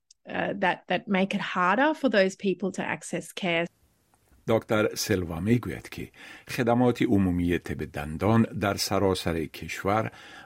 uh, that that make it harder for those people to access care. دکتر سلوا میگوید که خدمات عمومی طب دندان در سراسر کشور